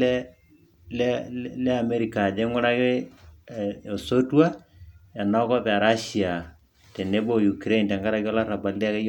lee america aiguraki osotua enakop Erashia tenebo oo Ukraine tenkaraki olarabbal dii akeyie